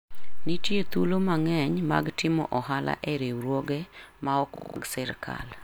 Nitie thuolo mang'eny mag timo ohala e riwruoge maok mag sirkal.